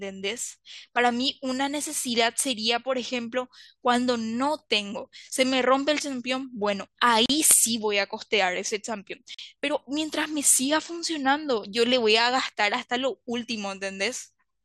¿entendés? Para mí una necesidad sería, por ejemplo, cuando no tengo, se me rompe el champión, bueno, ahí sí voy a costear ese champión, pero mientras me siga funcionando, yo le voy a gastar hasta lo último, ¿entendés?